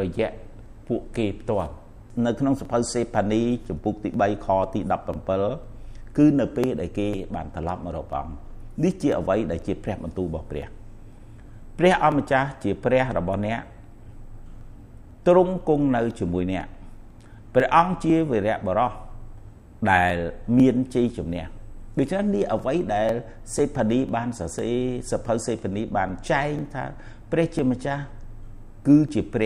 រយៈពួកគេផ្ទាល់នៅក្នុងសភៅសេផានីចំពុកទី3ខទី17គឺនៅពេលដែលគេ បានត្រឡប់មករកព្រះអង្គនេះជាអ្វីដែលជាព្រះបន្ទូលរបស់ព្រះ ព្រះអម្ចាស់ជាព្រះរបស់អ្នកទ្រង់គង់នៅជាមួយអ្នកព្រះអង្គជាវីរៈបរោះដែលមានជ័យជំនះដូច្នេះនេះអ្វីដែល សេផានីបានសរសេរសភៅសេផានីបានចែងថា ព្រះជាម្ចាស់គឺជាព្រ